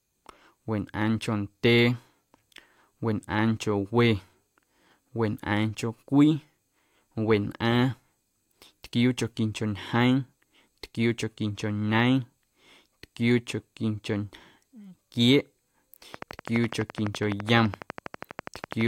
wenꞌaaⁿncho ndyee, wenꞌaaⁿncho we, wenꞌaaⁿncho cwii, wenꞌaaⁿ, ntquiuunchonquincho ñjeeⁿ, ntquiuunchonquincho ñeeⁿ, ntquiuunchonquincho ntquieeꞌ, ntquiuunchonquincho yom,